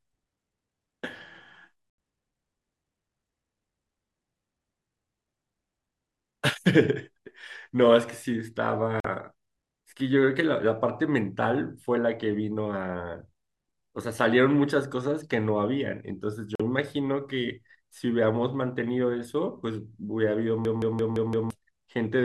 No, es que sí estaba, es que yo creo que la, la parte mental fue la que vino a, o sea, salieron muchas cosas que no habían. Entonces yo imagino que si hubiéramos mantenido eso, pues hubiera habido más gente